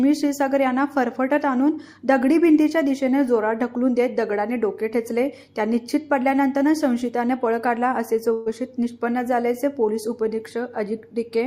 श्रीसागर यांना फरफटत आणून दगडी भिंतीच्या दिशेने जोरात ढकलून देत दगडाने डोके ठेचले त्या निश्चित पडल्यानंतर संशयिताने पळ काढला असे चौकशीत निष्पन्न झाल्याचे पोलीस उपधीक्षक अजित डिके